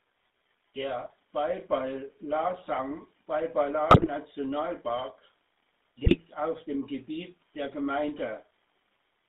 Der Balbalasang-Balbalan-Nationalpark liegt auf dem Gebiet der Gemeinde.